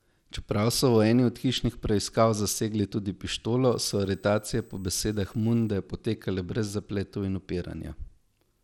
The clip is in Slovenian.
Čeprav so v eni od hišnih preiskav zasegli tudi pištolo, so aretacije po besedah Munde potekale brez zapletov in upiranja.